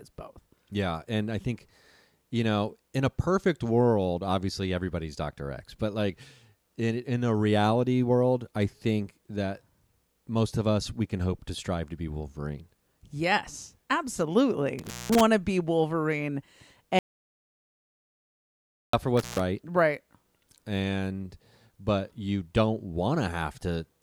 is both. Yeah, and I think, you know, in a perfect world, obviously everybody's Doctor X, but like in in a reality world, I think that most of us we can hope to strive to be Wolverine. Yes, absolutely. want to be Wolverine, up for what's right, right? And but you don't want to have to